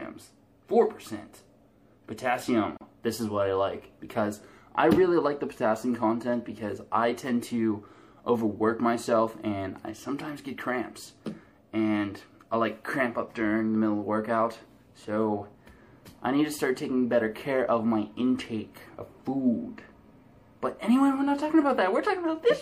4%. Potassium, this is what I like because I really like the potassium content because I tend to overwork myself and I sometimes get cramps. And I like cramp up during the middle of the workout. So I need to start taking better care of my intake of food. But anyway, we're not talking about that. We're talking about this